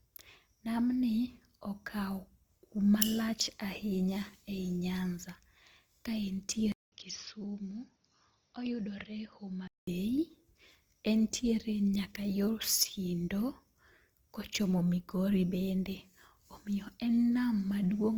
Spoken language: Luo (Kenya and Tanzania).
Namni okawo kuma lach ahinya e i nyanza ka entiere Kisumu, oyudore Homabay, entiere nyaka yor Sindo kochomo Migori bende, omiyo en nam maduong'